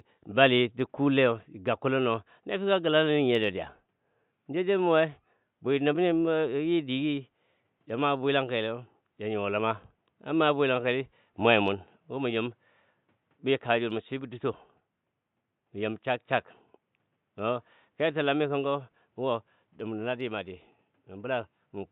bali gə də kulle yo ja ga kuluno nafiga gəlala nən nyiyo dadiya ja jam mɔ we? bwi nəb ni a gə a yi digi Ja mabɔ bwilan kelwoiyo ja nyuwa lɔma an ma bwilan keli mwe mun wo mə yim mə mi kaajəl mə swibo duto mə yim sag sag ketəlami kənkɔ wo mə bəla mə